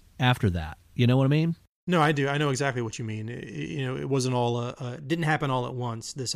after that. You know what I mean? No, I do. I know exactly what you mean. It, you know, it wasn't all, a didn't happen all at once, this